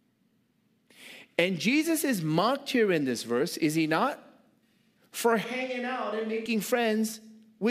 And Jesus is mocked here in this verse, is he not? For hanging out and making friends